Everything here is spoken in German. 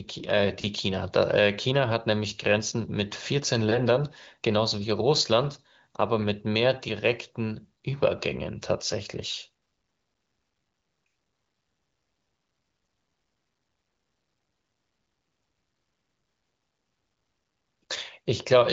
die, Ki- äh, die China. Da, äh, China hat nämlich Grenzen mit 14 Ländern, genauso wie Russland, aber mit mehr direkten Übergängen tatsächlich. Ich glaube,